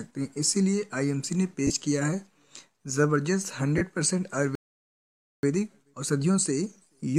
सकते हैं इसीलिए आईएमसी ने पेश किया है ज़बरदस्त हंड्रेड परसेंट आयुर्वेदिक औषधियों से